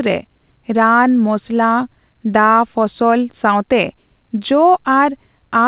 ᱨᱮ ᱨᱟᱱ, ᱢᱚᱥᱞᱟ, ᱫᱟ ᱯᱷᱚᱥᱚᱞ ᱥᱟᱣᱛᱮ ᱡᱚ ᱟᱨ